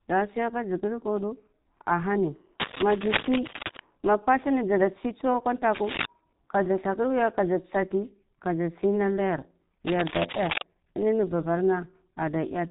za siya ka zivureh fudu ah hani mazi si ma pnpathu ne za da tsi tsu akwa thakur ka zi thkkur wiya ka zi tsati ka zi si na nayar yar da ndeh ini ni babar na ada eh